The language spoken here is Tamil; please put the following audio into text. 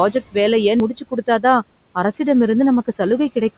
ப்ராஜக்ட் வேலையை முடிச்சு குடுத்தாதான் அரசிடம் இருந்து நமக்கு சலுகை கிடைக்கும்.